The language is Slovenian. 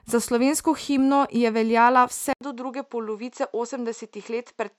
Za slovensko himno je veljala vse do druge polovice osemdesetih let